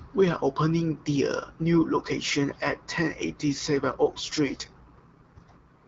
We are opening the a new location at ten eighty-seven Oak Street.